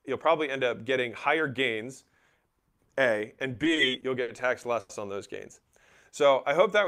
you'll probably end up getting higher gains a and b you'll get taxed less on those gains so i hope that